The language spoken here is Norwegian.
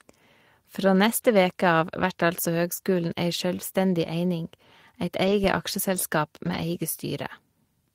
Frå neste veke av vert altså høgskulen ei sjølvstendig eining, eit eige aksjeselskap med eige styre.